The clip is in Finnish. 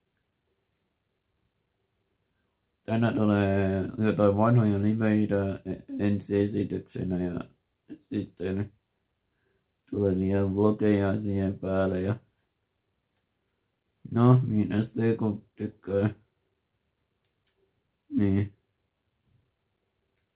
Tänä tulee jotain vanhoja liveitä e-, ensi esityksenä ja sitten vielä vlogeja siihen päälle ja no, minä sitten kun tykkää. Niin.